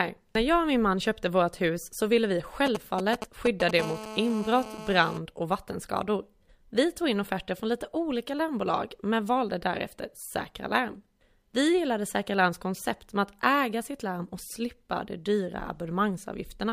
här. När jag och min man köpte vårt hus så ville vi självfallet skydda det mot inbrott, brand och vattenskador. Vi tog in offerter från lite olika larmbolag men valde därefter Säkra Larm. Vi gillade Säkra Larms koncept med att äga sitt larm och slippa de dyra abonnemangsavgifterna,